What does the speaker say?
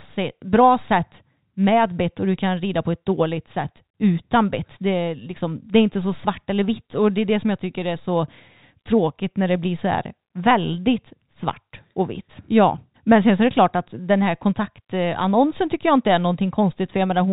bra sätt med bett och du kan rida på ett dåligt sätt utan bett. Det, liksom, det är inte så svart eller vitt och det är det som jag tycker är så tråkigt när det blir så här väldigt svart och vitt. Ja, men sen så är det klart att den här kontaktannonsen tycker jag inte är någonting konstigt för jag menar hon